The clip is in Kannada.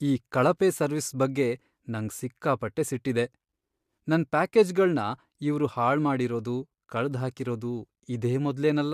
ಈ ಕಳಪೆ ಸರ್ವಿಸ್ ಬಗ್ಗೆ ನಂಗ್ ಸಿಕ್ಕಾಪಟ್ಟೆ ಸಿಟ್ಟಿದೆ, ನನ್ ಪ್ಯಾಕೇಜ್ಗಳ್ನ ಇವ್ರು ಹಾಳ್ಮಾಡಿರೋದು, ಕಳ್ದ್ಹಾಕಿರೋದು ಇದೇ ಮೊದ್ಲೇನಲ್ಲ.